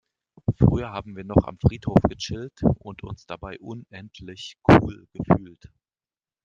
Früher haben wir noch am Friedhof gechillt und uns dabei unendlich cool gefühlt.